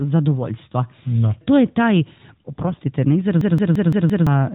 zadovoljstva. To je taj oprostite na izrazu sa